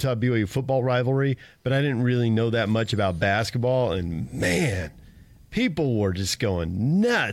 BYU football rivalry, but I didn't really know that much about basketball. And man, people were just going nuts.